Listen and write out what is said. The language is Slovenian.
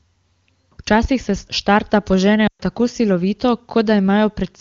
Včasih se s štarta poženejo tako silovito, kot da imajo pred